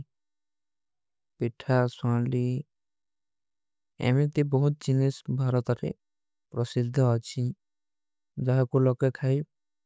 ପିଠା ସୁନଲୀ ଏମେଂ ତୀ ବହୁତ ଜୀନେଶ ଭାରତାରେ ପ୍ରସିଦ୍ଧ। ହୋଗୀ। ଜୈକୋ ଲୋଗେ ଖାଈ